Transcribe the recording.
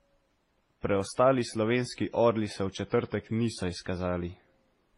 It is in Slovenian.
Preostali slovenski orli se v četrtek niso izkazali.